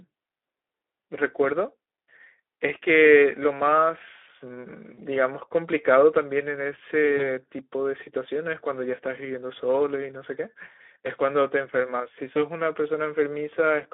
recuerdo es que lo más, mm, digamos, complicado también en ese tipo de situaciones, cuando ya estás viviendo solo y no sé qué, es cuando te enfermas. Si sos una persona enfermiza, es